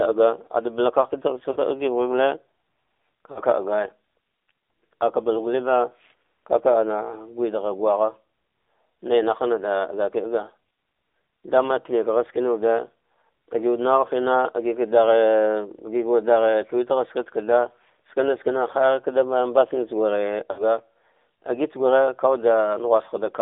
dar ga ava balaka ka vegi kah dahsa gulle kaka da gaya aka bala gulleva kaka ana guwaida gher gugha nainahna da dagaki doga dama tima gha skane sane wucle dagi wute na gha hima, dagive agha digiva thawet ghat iis tsaka da ketha sakane digiva thawergha is sania tsa fur daga da gilsa gure kawude nghus kadahiava.